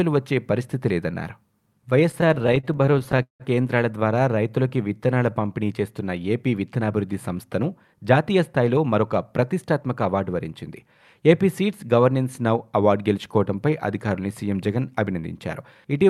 వచ్చే పరిస్థితి లేదన్నారు వైఎస్ఆర్ రైతు భరోసా కేంద్రాల ద్వారా రైతులకి విత్తనాల పంపిణీ చేస్తున్న ఏపీ విత్తనాభివృద్ధి సంస్థను జాతీయ స్థాయిలో మరొక ప్రతిష్టాత్మక అవార్డు వరించింది AP seeds governance now award గెలుచుకోవడంపై అధికారుల్ని సీఎం జగన్ అభినందించారు ఇటీవల